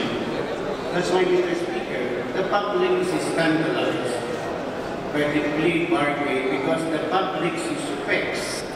That's why, Mr. Speaker, the public is scandalized by the plea bargain because the public suspects